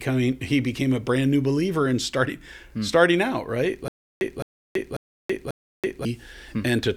becoming he became a brand new believer and starting hmm. starting out right like see hmm. and to